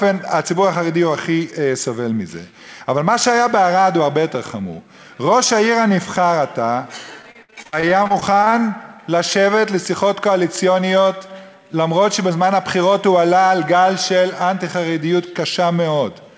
אופן, הציבור החרדי הוא הכי אה, סובל מזה. אבל מה שהיה בערד הוא הרבה יותר חמור. ראש העיר הנבחר עתה היה מוכן לשבת לשיחות קואליציוניות למרות שבזמן הבחירות הוא עלה על גל של אנטי-חרדיות קשה מאוד.